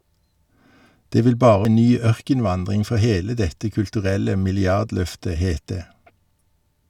Det vil bare en ny ørkenvandring for hele dette kulturelle milliardløftet, het det.